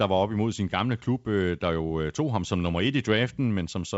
der var op imod sin gamle klub, øh, der jo tog ham som nummer et i draften, men som så